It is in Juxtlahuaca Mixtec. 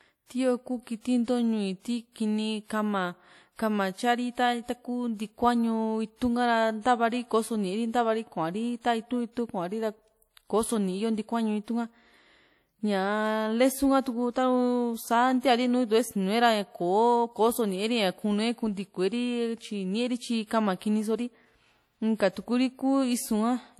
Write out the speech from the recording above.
tío kuu kiti ntoo ñuu´i ti kíni ka´ma tyari ta taku tikuañu itu´n ka ra ntaavari ko´sone´ri ntava ri kuaari ta nta nta itu´n kuari ra koso nii´yo ntikuañu itu´n ka ñaa lesu ha tuku taa´ru sa ntiari nùù itu e´ra koso neri ña kunue kuntikue ri tyi innie´ri tyi Kama kini so´ri inka tuku ri kuu isu ha